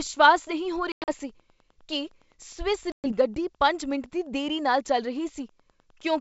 ਵਿਸ਼ਵਾਸ ਨਹੀਂ ਹੋ ਰਿਹਾ ਸੀ ਕੀ ਸਵਿਸ ਰੇਲਗੱਡੀ ਪੰਜ ਮਿੰਟ ਦੀ ਦੇਰੀ ਨਾਲ ਚੱਲ ਰਹੀ ਸੀ